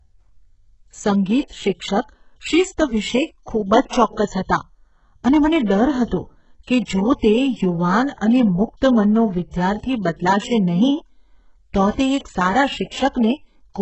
સંગીત શિક્ષક શિસ્ત વિશે ખૂબ જ ચોક્કસ હતા, અને મને ડર હતો કે જો તે યુવાન અને મુક્ત મનનો વિદ્યાર્થી બદલાશે નહીં તો તે એક સારા શિક્ષકને